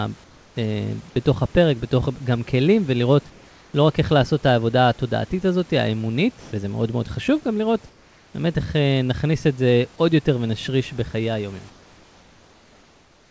אה, בתוך הפרק, בתוך גם כלים, ולראות לא רק איך לעשות את העבודה התודעתית הזאת, האמונית, וזה מאוד מאוד חשוב גם לראות באמת איך אה, נכניס את זה עוד יותר ונשריש בחיי היום-יום.